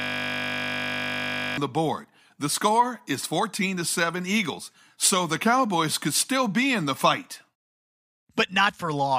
the board. The score is 14 to 7 Eagles, so the Cowboys could still be in the fight. But not for long.